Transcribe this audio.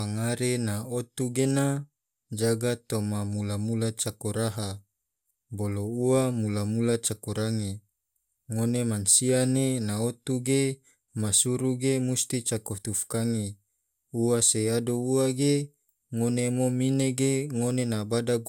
Fangare na otu gena jaga toma mula-mula cako raha, bolo ua cako range, ngone mansia ne na otu ge masuru ge musti cako tufkange, ua se yado ua ge ngone mom ine ge ngone na bada